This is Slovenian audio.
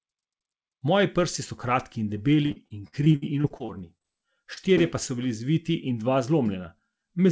Moji prsti so kratki in debeli in krivi in okorni, štirje so bili zviti in dva zlomljena,